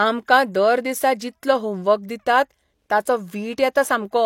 आमकां दर दिसा जितलो होमवर्क दितात, ताचो वीट येता सामको.